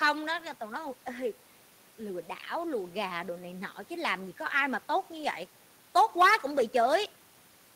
không đó tụi nó Ê, lừa đảo lùa gà đồ này nọ chứ làm gì có ai mà tốt như vậy tốt quá cũng bị chửi